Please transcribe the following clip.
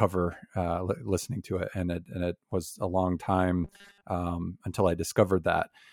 cover. Uh, listening to it, and it and it was a long time um, until I discovered that,